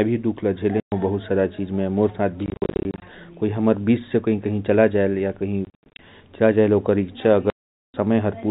भी दुख झेला जब कोई घर से हमारे बीच से हमें छोड़कर चला जाता है, तो बहुत दुख होता है। दुख है